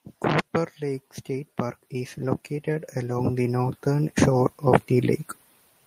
Cooper Lake State Park is located along the northern shore of the lake.